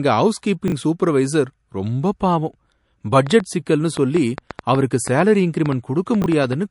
எங்க housekeeping supervisor ரொம்ப பாவம், பட்ஜெட் சிக்கல்னு சொல்லி அவருக்கு சேலரி இன்கிரிமென்ட் குடுக்க முடியாதுன்னு